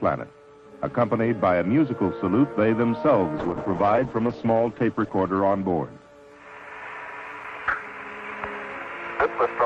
planet, accompanied by a musical salute they themselves would provide from a small tape recorder on board. This liftoff,